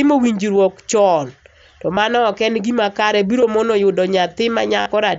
timo winjruok chon to mano ok en gima kare biro mono yudo nyathi manyako